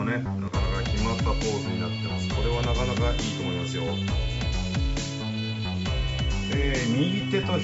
ねなかなか決まったポーズになってますこれはなかなかいいと思いますよ右手と